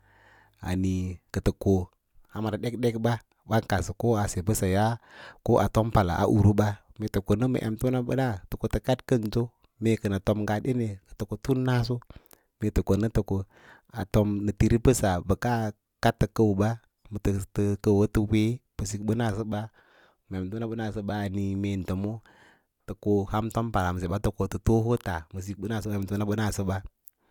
a niĩ kə tə ko ahan ɗekɗekɓa bau kadsə koa se mbəseyaa mbə fom pala uruɓa mee fə ko nə ma emfonabəna tə ko tə kaɗ kək kənso ka fom ngaa ɗene kə kofun naso meetə konə tə koa tiri mbəsabəka kad tə kəu batə kəuwə fə wee ma sik bəna səba ma ɓona ɓəna səba, mee fon hə koa ham fom pala seɓa tə kotə tfoo hoots ma entonaɓənasəɓa ma sikbənasəɓa